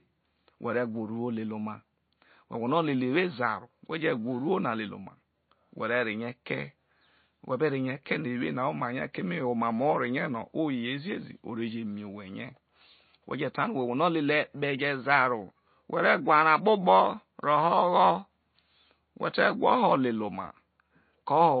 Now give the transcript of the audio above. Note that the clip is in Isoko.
who re gua oruwo lele oma whe̠ gwolo lele lwe zaharo whe̠ je gwa oruwo na lele oma whe̠re̠ rehie kee whe be reheie kee na ewo na omarie keme yo̠ omam o ore ne̠ no̠ o ye ziezi o reje mi owhe̠ ne̠ whe̠ je̠ ta no̠ whe̠ tele e̠kpe̠ je zaharo whe re gwa arao kpokpo̠ roho o̠ha whe te gwadio lele oma koyeho̠